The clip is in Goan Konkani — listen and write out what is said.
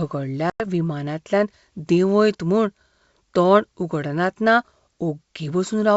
झगडल्यार विमानांतल्यान देंवयत म्हूण तोंड उगडनातना ओग्गी बसून